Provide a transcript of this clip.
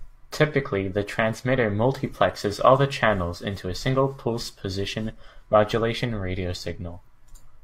Typically the transmitter multiplexes all the channels into a single pulse-position modulation radio signal.